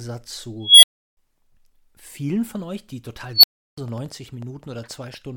Gegensatz zu vielen von euch, die total so 90 Minuten oder zwei Stunden